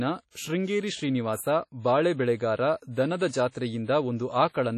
ಶೃಂಗೇರಿ ಶ್ರೀನಿವಾಸ, ಬಾಳೆ ಬೆಳೆಗಾರ, ದನದ ಜಾತ್ರೆಯಿಂದ ಒಂದು ಆಕಳನ್ನು